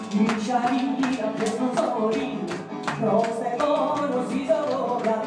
Visciati la questo soli Proste con si sovra